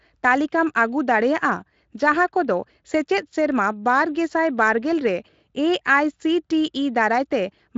ᱛᱟᱹᱞᱤᱠᱟᱢ ᱟᱹᱜᱩ ᱫᱟᱲᱮᱭᱟᱜᱼᱟ ᱡᱟᱦᱟᱸ ᱠᱚᱫᱚ ᱥᱮᱪᱮᱫ ᱥᱮᱨᱢᱟ ᱵᱟᱨ ᱜᱮᱥᱟᱭ ᱵᱟᱨᱜᱮᱞ ᱨᱮ A I C T E ᱫᱟᱨᱟᱭᱛᱮ